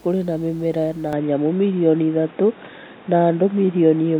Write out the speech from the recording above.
kũrĩ na mĩmera na nyamũ milioni ithatũ na andũ milioni